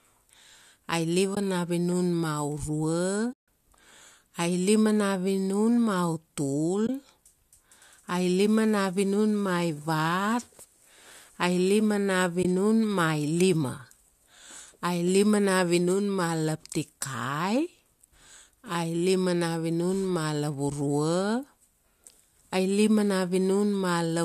ailima na vinun ma urua, ailima na vinun ma utul, ailima na vinun ma ivat, ailima na vinun ma ailima. Ailima na vinun ma laptikai, ailima na vinun ma lavurua, ailima na vinun ma